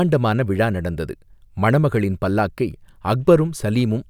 பிரம்மாண்டமான விழா நடந்தது, மணமகளின் பல்லாக்கை அக்பரும் சலீமும்